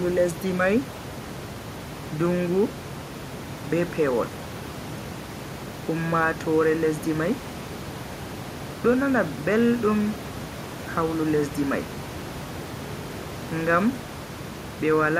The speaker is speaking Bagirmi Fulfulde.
lesdi mai dungu be pewol. Ummatoore lesdi mai do nana beldum hawlu lesdi mai ngam be Wala